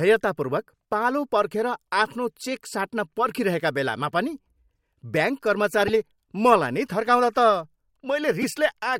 धैर्यतापूर्वक पालो पर्खेर आफ्नो चेक साट्न पर्खिरहेका बेलामा पनि ब्याङ्क कर्मचारीले मलाई नै थर्काउँदा त मैले रिसले